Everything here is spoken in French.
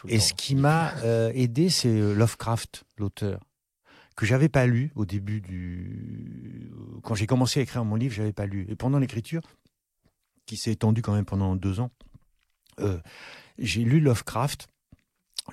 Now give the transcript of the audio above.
tout le Et ce hein. qui m'a aidé, c'est Lovecraft, l'auteur que j'avais pas lu au début du. Quand j'ai commencé à écrire mon livre, j'avais pas lu. Et pendant l'écriture, qui s'est étendue quand même pendant deux ans, euh, j'ai lu Lovecraft.